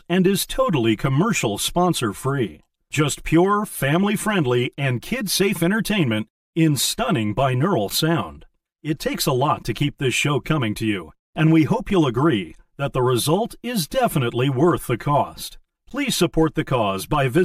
and is totally commercial sponsor free. Just pure, family friendly, and kid safe entertainment in stunning binaural sound. It takes a lot to keep this show coming to you, and we hope you'll agree that the result is definitely worth the cost. Please support the cause by